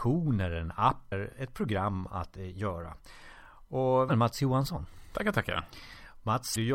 eller en app eller ett program att eh, göra. Och Mats Johansson! Tackar, tackar. Mats, du